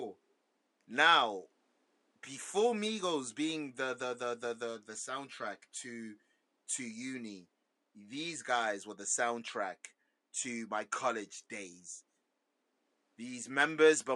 Now, before Migos being the the the the the, the soundtrack to to uni, these guys were the soundtrack to my college days. These members